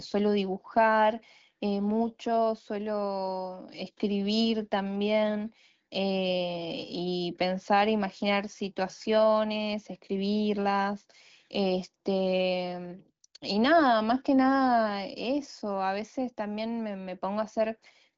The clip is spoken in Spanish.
suelo dibujar eh, mucho, suelo escribir también eh, y pensar, imaginar situaciones, escribirlas, este, y nada, más que nada eso, a veces también me me pongo a hacer